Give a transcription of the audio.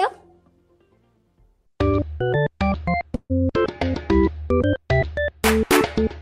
よ